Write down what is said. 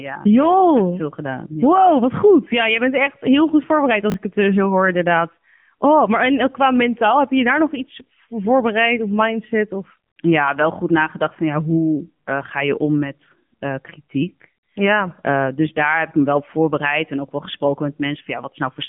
ja. Joh! veel gedaan. Wow, wat goed. Ja, jij bent echt heel goed voorbereid als ik het eh, zo hoor, inderdaad. Oh, maar en ook eh, qua mentaal, heb je daar nog iets voor voorbereid of mindset? Of... Ja, wel goed nagedacht van ja, hoe eh, ga je om met kritiek? Ja. dus daar heb ik me wel voorbereid en ook wel gesproken met mensen van ja, wat is nou